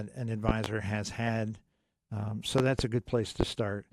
an advisor has had. Um, so that's a good place to start